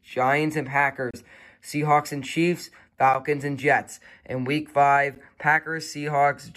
Giants and Packers, Seahawks and Chiefs, Falcons and Jets. And week five, Packers, Seahawks,